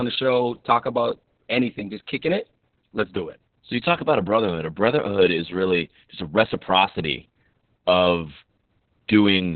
the show, talk about anything, just kicking it, let's do it. So you talk about a brotherhood. A brotherhood is really just a reciprocity of doing